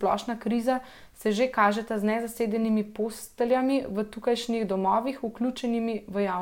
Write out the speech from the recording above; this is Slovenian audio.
splošna kriza se že kažeta z nezasedenimi posteljami v tukajšnjih domovih, vključenimi v